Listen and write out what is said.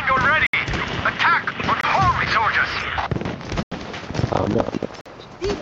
no, Die